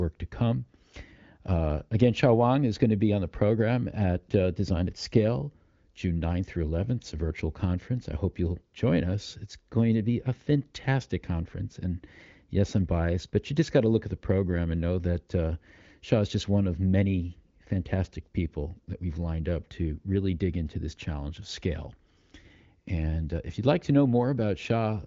work to come. Uh, again, Sha Hwang is going to be on the program at uh, Design at Scale, June 9th through 11th. It's a virtual conference. I hope you'll join us. It's going to be a fantastic conference. And yes, I'm biased, but you just got to look at the program and know that uh, Sha is just one of many fantastic people that we've lined up to really dig into this challenge of scale. And uh, if you'd like to know more about Sha,